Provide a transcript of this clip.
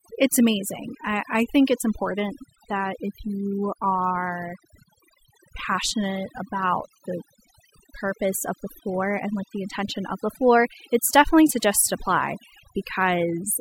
it's amazing. I, I think it's important that if you are passionate about the purpose of the floor and like the intention of the floor, it's definitely to apply because